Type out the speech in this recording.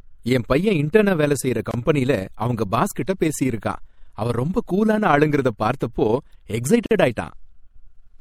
என் பையன் இன்டர்னா வேலை செய்ற கம்பெனில அவங்க பாஸ் கிட்ட பேசியிருக்கான், அவர் ரொம்ப கூலான ஆளுங்கிறத பார்த்தப்போ எக்ஸைட்டட் ஆயிட்டான்.